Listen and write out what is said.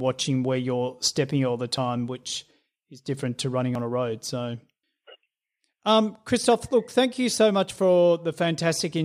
watching where you're stepping all the time, which is different to running on a road. So. Um, Christoph, look, thank you so much for the fantastic